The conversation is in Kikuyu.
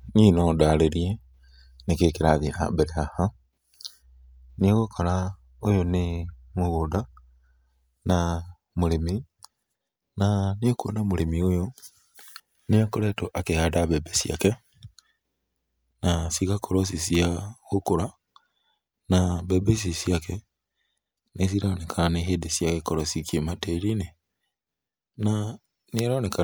nĩe no ndarĩrie nĩkĩĩ kĩrathiĩ na mbere haha nĩ ũgũkora ũyũ nĩ mũgũnda na mũrĩmi na nĩ ũkũona mũrĩmi ũyũ nĩakertwo akĩhanda mbembe ciake na cigakorwo ci cia gũkũra, na mbembe ici ciake nĩ cironekana nĩ hĩndĩ ciagĩkorwo cikĩũma tarĩ inĩ na nĩ araonekena